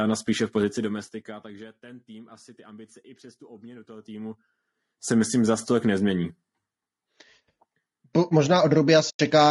spíše v pozici domestika, takže ten tým asi ty ambice i přes tu obměnu toho týmu se myslím za stolek nezmění možná od Rubia se, čeká,